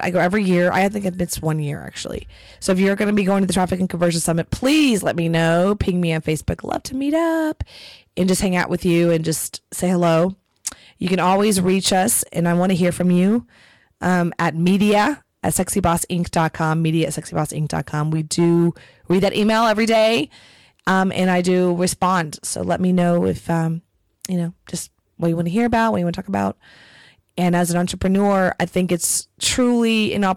I go every year. I think it's one year actually. So if you're going to be going to the Traffic and Conversion Summit, please let me know. Ping me on Facebook. Love to meet up and just hang out with you and just say hello. You can always reach us, and I want to hear from you um, at media at sexybossinc.com, media at sexybossinc.com. We do read that email every day. Um, and I do respond. So let me know if, um, you know, just what you want to hear about, what you want to talk about. And as an entrepreneur, I think it's truly an